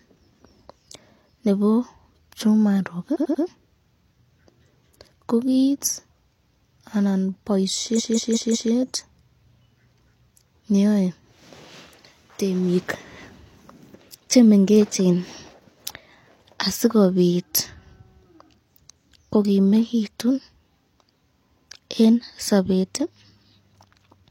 nebo kipchumaruk kokit anan boisyet neyoe temik chemengechen asikobit kokimekitun eng sabet,